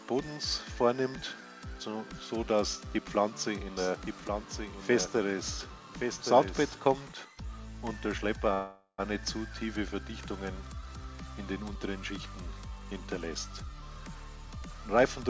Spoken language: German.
Bodens vornimmt so, so dass die Pflanze in ein festeres Saatbett kommt und der Schlepper auch nicht zu tiefe Verdichtungen in den unteren Schichten hinterlässt. Reifendruck